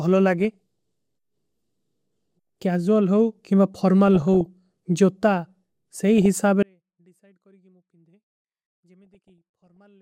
ବହଲୋ ଲାଗେ କ୍ଯାଜୂଲ ହୋ କେମା। ଫର୍ମାଲ ହୋ ଜୋତା ସେହୀ ହିସାବରେ ଡିସାଇଟ କରୀ କୀ ମୂଁ ପିଂଦେ। ଜୈମେଂ ଦେଖୀ ଫର୍ମାଲ